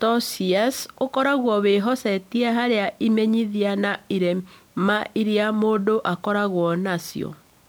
ũkoragwo wĩhocetie harĩ imenyithia na irema iria mũndũ akoragwo nacio.